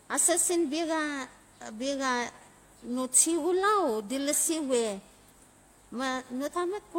Aso sin bia xa, bia xa no chi xulau di lasi we ma no tamat